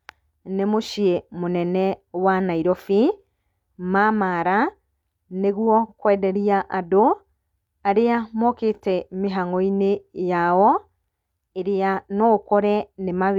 nĩ mũciĩ mũnene wa Nairobi. Ma-maara nĩguo kwenderia andũ arĩa mokite mĩhang'o-inĩ yao. Ĩrĩa noũkore nĩ